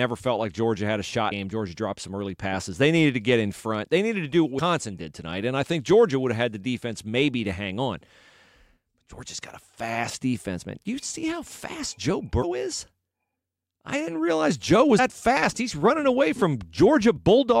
never felt like Georgia had a shot game. Georgia dropped some early passes. They needed to get in front. They needed to do what Wisconsin did tonight, and I think Georgia would have had the defense maybe to hang on. But Georgia's got a fast defense, man. you see how fast Joe Burrow is? I didn't realize Joe was that fast. He's running away from Georgia Bulldog